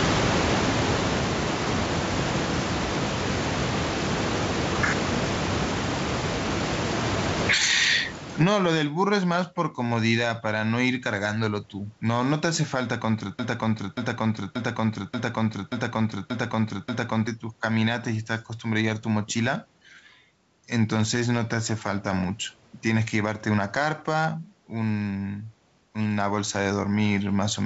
No, lo del burro es más por comodidad, para no ir cargándolo tú. No, no te hace falta contratarlo. tus caminatas y estás acostumbrado a llevar tu mochila, entonces no te hace falta mucho. Tienes que llevarte una carpa, un- una bolsa de dormir más o